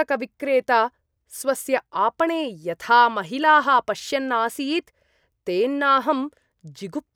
पुस्तकविक्रेता स्वस्य आपणे यथा महिलाः पश्यन् आसीत् तेनाहं जुगुप्सिता।